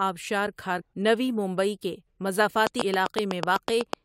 آبشار کھارگھر، نوی ممبئی کے مضافاتی علاقے میں واقع